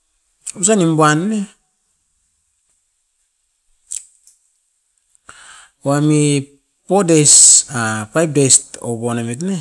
ostan nimpuan ne, one week four days a five days or one week ne